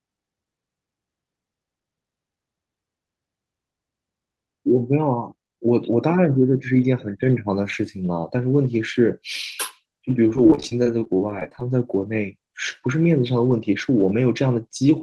我没有啊，我我当然觉得这是一件很正常的事情了，但是问题是，就比如说我现在在国外，他们在国内，是不是面子上的问题，是我没有这样的机